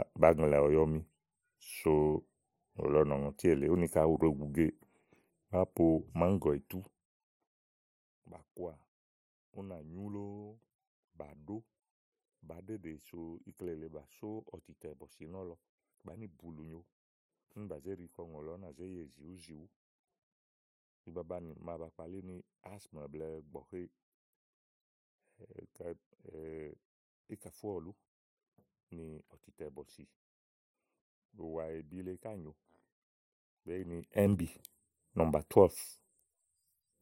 ŋlɛ ɔ̀yɔ mi so ùŋò lɔ nɔ̀ ŋɔtí èle úni kayi ù ɖòo gu uge, bàáa po màáŋgɔ ìtú bà kɔà ú nà nyú lóó, bà ɖò bàá ɖeɖè so íkle lèe bà só ɔ̀tìtɛ̀ ɔ̀sì nɔ̀lɔ bàá ni bulùnyo úni bà zé ɖi kɔùŋòlɔ ú nà zé yè zìwúzìwú kíbabanì màa ba kpalí ni ásmɛ blɛ̀ɛ gbɔ hé íkàfó ɔ̀lú nì ɔ̀tìtɛ̀ bɔ̀sì ùwàèbi le ká nyòo bèé yi ni ɛ́mbì nɔ̀mbà túɛ,